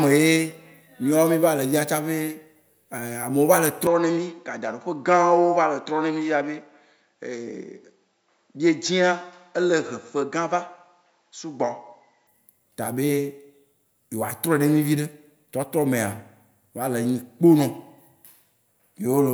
me ye míawo mí va le fia tsaƒe ame wó va le etrɔm ne mí. Gadzraɖoƒe gã wó va le etrɔm ne mí fia be biedzĩa ele hẽ fẽ gã va sugbɔ, ta be yewoa trɔɛ ne mí víɖe. Trɔtrɔ mea va le nyi kponɔ. Ye wó le